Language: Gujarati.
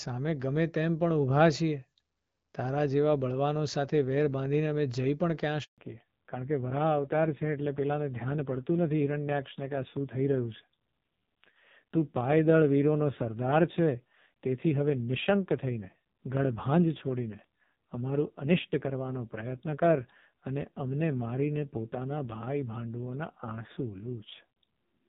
સામે ગમે તેમ પણ ઊભા છીએ તારા જેવા બળવાનો સાથે વેર બાંધીને અમે જઈ પણ ક્યાં શકીએ કારણ કે વરાહ અવતાર છે એટલે પેલાને ધ્યાન પડતું નથી હિરણ્યાક્ષને કે આ શું થઈ રહ્યું છે તું પાયદળ વીરોનો સરદાર છે તેથી હવે નિશંક થઈને ગઢભાંજ છોડીને અમારું અનિષ્ટ કરવાનો પ્રયત્ન કર અને અમને મારીને પોતાના ભાઈ ભાંડુઓના આંસુ લૂછ